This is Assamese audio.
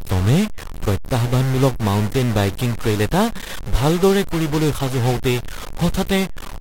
টমে প্ৰত্যাহ্বানমূলক মাউণ্টেইন বাইকিং ট্ৰেইল এটা ভালদৰে কৰিবলৈ সাজু হওঁতেই হঠাতে